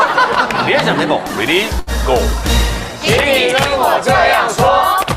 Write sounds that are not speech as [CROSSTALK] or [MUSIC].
[LAUGHS] 别想 n e r e a d y Go，请你跟我这样说，